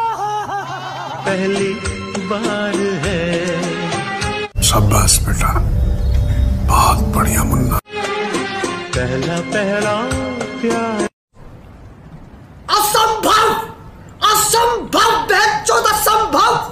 पहली बार है शाबाश बेटा बहुत बढ़िया मुन्ना पहला पहला प्यार असंभव असंभव बेचो असंभव